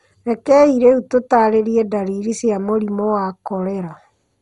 Rekei rĩu tũtaarĩrie ndariri cia mũrimũ wa korera.